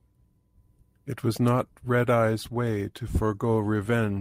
It was not Red-Eye's way to forego revenge